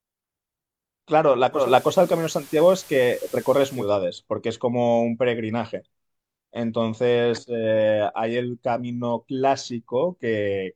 Claro, la cosa del Camino de Santiago es que recorres muchas ciudades, porque es como un peregrinaje. Entonces, eh, hay el camino clásico que,